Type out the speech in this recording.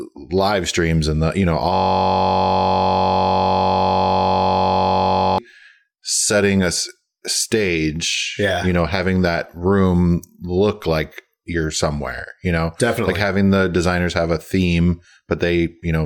live streams and the, you know, all setting a stage. Yeah. You know, having that room look like you're somewhere, you know? Definitely. Like having the designers have a theme, but they, you know,